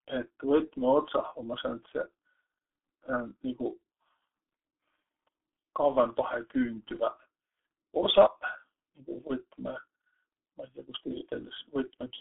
et võtmõ otsah ummaq sääntseq niguq kavvõmbahe küündüväq osaq, võtmõ, ma ei tiiäq, kuis tuud üteldäs, võtmõ